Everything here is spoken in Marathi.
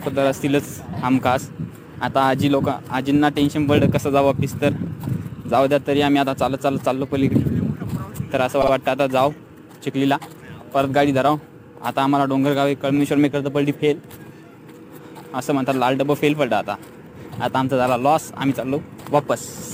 तर असतीलच हमखास आता आजी लोक आजींना टेन्शन पडलं कसं जाऊ वापीस तर जाऊ द्या तरी आम्ही आता चालत चालत चाललो पलीकडे तर असं वाटतं आता जाऊ चिखलीला परत गाडी धराव आता आम्हाला डोंगरगावी कळमेश्वर मी करतो पडली फेल असं म्हणतात लाल डब्बा फेल पडला आता आता आमचा झाला लॉस आम्ही चाललो वापस